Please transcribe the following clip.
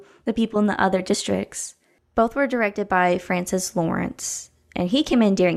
the people in the other districts. Both were directed by Francis Lawrence, and he came in during